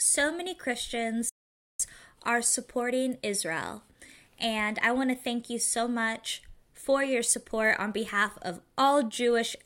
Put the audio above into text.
so many Christians are supporting Israel. And I want to thank you so much for your support on behalf of all Jewish